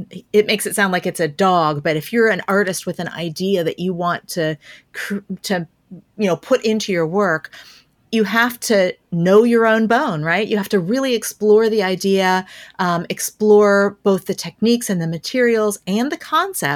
it makes it sound like it's a dog, but if you're an artist with an idea that you want to, to, you know, put into your work, you have to know your own bone, right? You have to really explore the idea, um, explore both the techniques and the materials and the concepts,